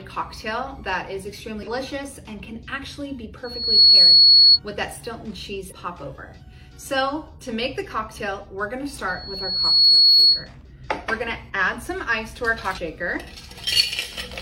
cocktail that is extremely delicious and can actually be perfectly paired with that Stilton cheese popover. So to make the cocktail, we're gonna start with our cocktail shaker. We're gonna add some ice to our cocktail shaker.